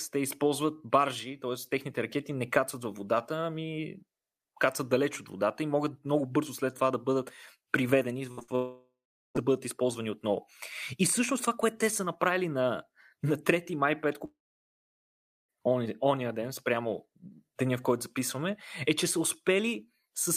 те използват баржи, т.е. техните ракети не кацат във водата, ами кацат далеч от водата и могат много бързо след това да бъдат приведени, в, да бъдат използвани отново. И всъщност това, което те са направили на на 3 май Петко, он, ония ден, спрямо деня в който записваме, е, че са успели с